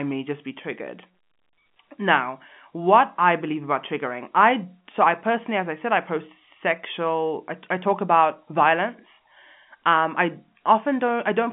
may just be triggered. Now, what I believe about triggering, I so I personally, as I said, I post sexual. I, I talk about violence. Um, I often don't. I don't